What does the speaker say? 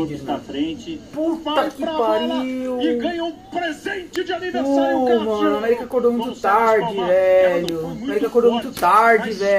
corpo está à frente. Puta vai que pariu! E ganha um presente de aniversário, Pô, mano, a América acordou muito Vamos tarde, palmar. velho. A América acordou forte, muito tarde,